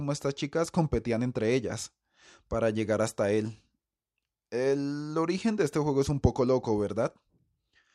estas chicas competían entre ellas, para llegar hasta él. El origen de este juego es un poco loco, ¿verdad?